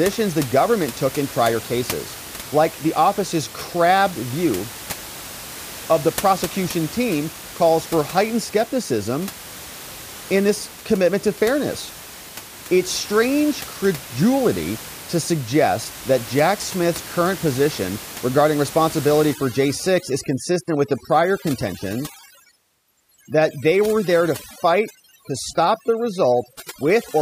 positions the government took in prior cases, like the office's crabbed view of the prosecution team calls for heightened skepticism in this commitment to fairness. Its strange credulity to suggest that Jack Smith's current position regarding responsibility for J6 is consistent with the prior contention that they were there to fight to stop the result with or